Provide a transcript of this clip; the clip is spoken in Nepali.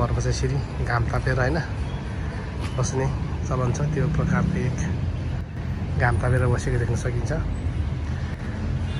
गाउँघरमा चाहिँ यसरी घाम तापेर होइन बस्ने चलन छ त्यो प्रकारले एक घाम तापेर बसेको देख्न सकिन्छ